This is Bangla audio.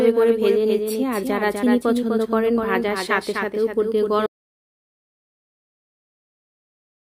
এভাবে করে ভেজে নিচ্ছি আর যারা চিনি পছন্দ করেন ভাজার সাথে সাথে উপর দিয়ে গরম করেন